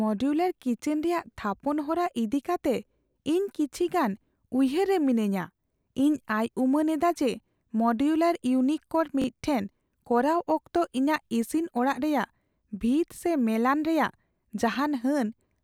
Modular kitchen ᱨᱮᱭᱟᱜ ᱛᱷᱟᱯᱚᱱ ᱦᱚᱨᱟ ᱤᱫᱤ ᱠᱟᱛᱮ ᱤᱧ ᱠᱤᱪᱷᱤᱜᱟᱱ ᱩᱭᱦᱟᱹᱨ ᱨᱮ ᱢᱤᱱᱟᱹᱧᱟ ᱾ ᱤᱧ ᱟᱭ ᱩᱢᱟᱹᱱ ᱮᱫᱟ ᱡᱮ, ᱢᱳᱰᱩᱞᱟᱨ ᱤᱭᱩᱱᱤᱴ ᱠᱚ ᱢᱤᱫᱴᱷᱮᱱ ᱠᱚᱨᱟᱣ ᱚᱠᱛᱚ ᱤᱧᱟᱹᱜ ᱤᱥᱤᱱ ᱚᱲᱟᱜ ᱨᱮᱭᱟᱜ ᱵᱷᱤᱛ ᱥᱮ ᱢᱮᱞᱟᱱ ᱨᱮᱭᱟᱜ ᱡᱟᱦᱟᱱ ᱦᱟᱹᱱ